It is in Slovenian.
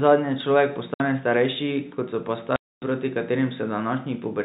Navsezadnje človek postane starejši kot so pa starši proti katerim se današnji